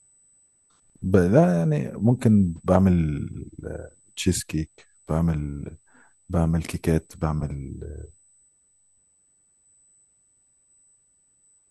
ب... لا يعني ممكن بعمل تشيز كيك بعمل بعمل كيكات بعمل